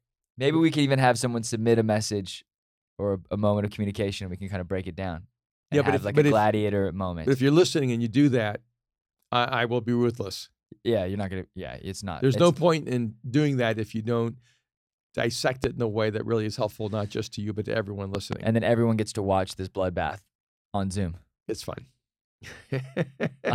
maybe we could even have someone submit a message or a, a moment of communication, and we can kind of break it down. yeah, but have if, like but a if, gladiator moment. But if you're listening and you do that, I, I will be ruthless. Yeah, you're not gonna. Yeah, it's not. There's it's, no point in doing that if you don't dissect it in a way that really is helpful, not just to you but to everyone listening. And then everyone gets to watch this bloodbath on Zoom. It's fun. I